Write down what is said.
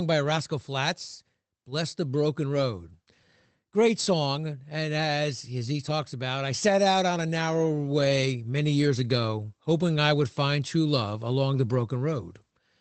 by Rascal Flatts, Bless the Broken Road. Great song, and as, as he talks about, I set out on a narrow way many years ago, hoping I would find true love along the broken road.